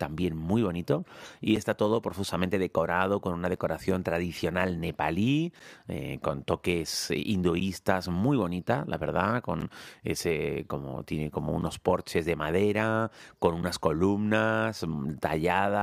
también muy bonito. Y está todo profusamente decorado con una decoración tradicional nepalí, eh, con toques hinduistas, muy bonita, la verdad, con ese, como tiene como unos porches de madera, con unas columnas mm, talladas,